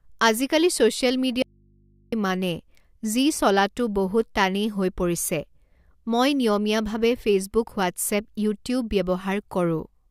আজিকালি social media মানে যি চলাটো বহুত টানেই হৈ পৰিছে মই নিয়মীয়াভাৱে ফেচবুক হোৱাটছ্এপ ইউটিউব ব্যৱহাৰ কৰোঁ